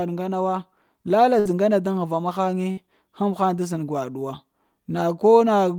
ŋgana wa. Lala dze ŋgane daŋ həmba haŋ da sən gwaɗuwa na kona